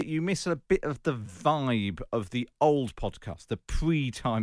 you miss a bit of the vibe of the old podcast, the pre Times